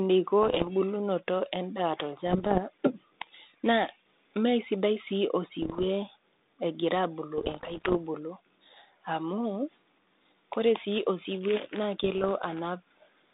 eneiko embulunoto endaa tolchamba naa, meisidai sii osiwe egira abulu inkaitubulu, amu, ore sii osiwe naa elo anap